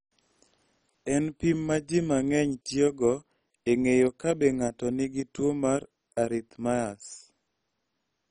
En pim ma ji mang�eny tiyogo e ng�eyo ka be ng�ato nigi tuo mar arrhythmias.